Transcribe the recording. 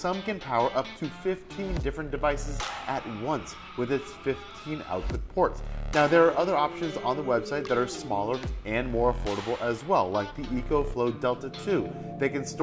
some can power up to 15 different devices at once with its 15 output ports. Now, there are other options on the website that are smaller and more affordable as well, like the EcoFlow Delta 2. They can store